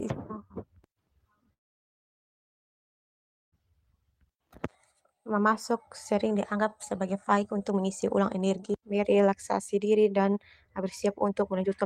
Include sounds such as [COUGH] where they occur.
[NOISE] Mamasok sering dianggap faik untuk mengisi ulang energi, merelaksasi diri, dan bersiap untuk melanjutkan